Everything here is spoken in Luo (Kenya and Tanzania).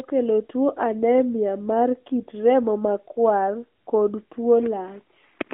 kelo tuo anemia mar kit remo makwar kod tuo lach